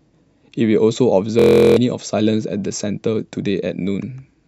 IT will also observe minute of silence at the centre today at noon